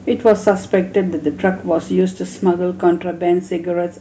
it was suspected that the truck was use to smuggle contraband cigarettes